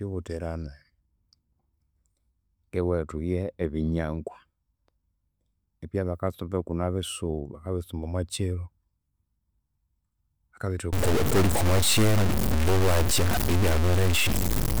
ebyekyibuthiranwa. Ngewethu byebinyangwa ebyakatsumba ikune ebisughu bakabitsumba omwakyiro. Bakabitheka okwaliko omwakyiro neru ibwakya ibyabirihya,